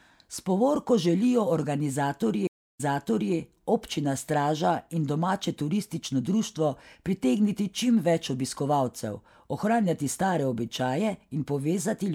S povorko želijo organizatorji, občina Straža in domače turistično društvo pritegniti čim več obiskovalcev, ohranjati stare običaje in povezati